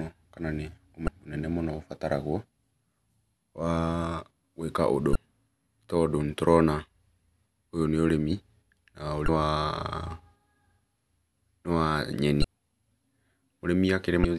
kana nĩ ũmenyo mũnene mũno ũbataragwo wa gwĩka ũndũ tondũ nĩ tũrona ũyũ nĩ ũrĩmi na wa nĩwa nyeni mũrĩmi akĩrĩma